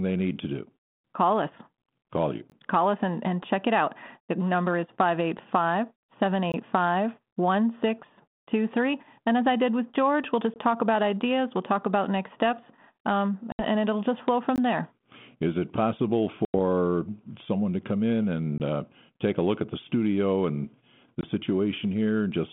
they need to do? Call us. Call you. Call us and, and check it out. The number is 585 785 1623. And as I did with George, we'll just talk about ideas, we'll talk about next steps, um, and, it'll just flow from there. Is it possible for someone to come in and uh, take a look at the studio and the situation here, just